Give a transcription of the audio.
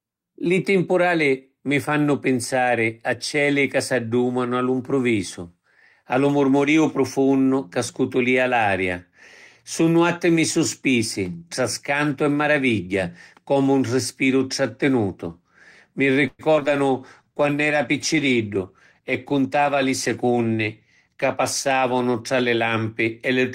Li timpurali mi fannu pinsari a celi ca s’addumanu a lu mpruvisu, a lu murmuriu prufunnu ca scutulia l’aria. Sunnu attimi suspisi tra scantu e maravigghia, comu 'n rispiru trattinutu. Mi ricordanu quannu eru picciriddu e cuntava li secunni ca passavanu tra li lampi e li